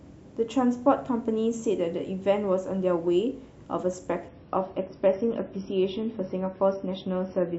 the transport companies said the event was their way of of expressing appreciation for Singapore's National